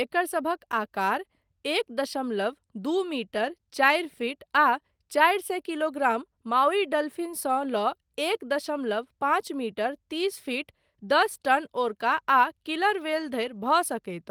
एकरसभक आकार एक दशमलव दू मीटर चारि फिट आ चारि सए किलोग्राम माउई डल्फिन सँ लऽ एक दशमलव पाँच मीटर तीस फिट दस टन ओर्का आ किलर व्हेल धरि भऽ सकैत